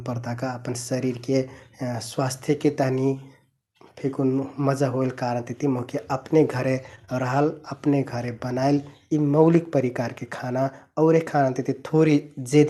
परता का । अपन शरिरके स्वास्थ्यके तहनि फेकुन मजा होइल कारण तिति मोहके अपने घरे रहल, अपने घरे बनाइल यि मौलिक परिकारके खाना औरे खाना तिति थोरि जेदे